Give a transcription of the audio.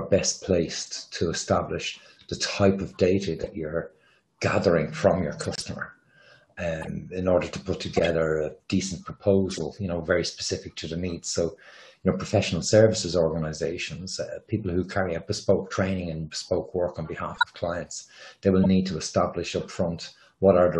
best placed to establish the type of data that you're gathering from your customer um, in order to put together a decent proposal, you know, very specific to the needs. So, you know, professional services organizations, uh, people who carry out bespoke training and bespoke work on behalf of clients, they will need to establish upfront what are the